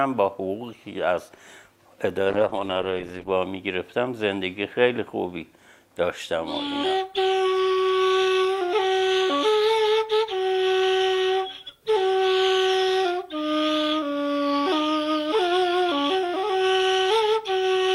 هم با حقوقی از اداره هنرهای زیبا میگرفتم زندگی خیلی خوبی داشتم و